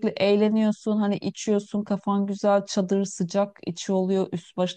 eğleniyorsun, hani içiyorsun, kafan güzel, çadır sıcak, içi oluyor, üst baş